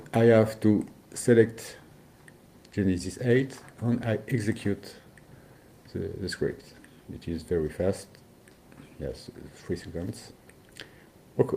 I have to select Genesis 8 and I execute the, the script which is very fast yes three seconds